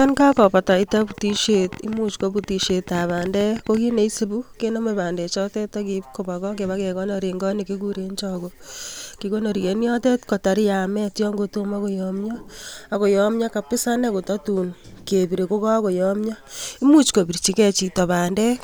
Yon kakobataitai butisiet imuch kobutisiet ab bandek, ko kit neisibu kenome bandek chotet, ak keib kobaa goo. Ibakekonoor en kot nekikuuren chogoo. Kikonorii en yotet kotar yamet, yon kotomo koyomyoo nee ak kobakach koyoomyoo kabisa, tatu kebire kokayoomyo. Imuch kobirchigei chito bandek,